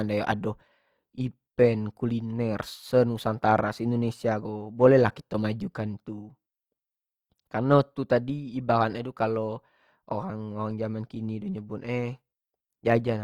senadai nyo ado event kuliner senusantara ko ado boleh lah kito majukan itu, kareno tu ibarat nyo kalo orang kini tu nyebut nyo tu jajanan